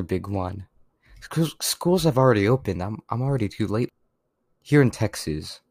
big one. Schools, schools have already opened. I'm I'm already too late here in Texas,